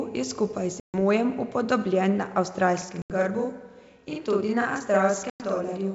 je skupaj z emujem upodobljen na Avstralskem grbu in tudi na avstralskem dolarju.